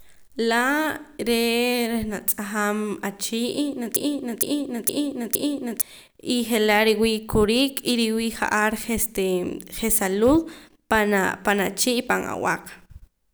Laa' re' reh natz'ajam achii' natz'ajam y je'laa riwii' kurik y riwii' ja'ar este je' salud panaa panachii' y pan ab'aaq